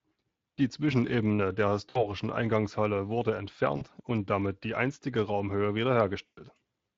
Die Zwischenebene der historischen Eingangshalle wurde entfernt und damit die einstige Raumhöhe wiederhergestellt.